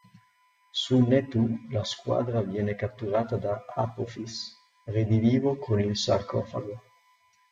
Su Ne'tu la squadra viene catturata da Apophis, redivivo con il sarcofago.